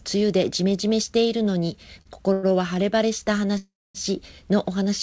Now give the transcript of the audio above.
梅雨でジメジメしているのに、心は晴れ晴れした話のお話